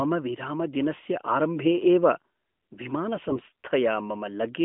विरामदिनस्य आरम्भे एव विमानसंस्थया मम